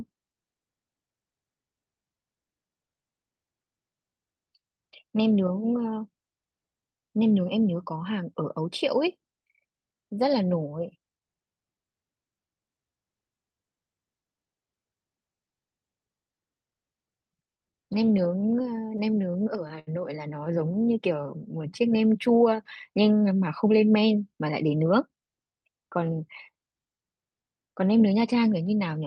Nem nướng ờ, nem nướng em nhớ có hàng ở Ấu Triệu ấy, rất là nổi. Nem nướng ờ, nem nướng ở Hà Nội là nó giống như kiểu một chiếc nem chua nhưng mà không lên men mà lại để nướng. Còn còn nem nướng Nha Trang là như nào nhỉ?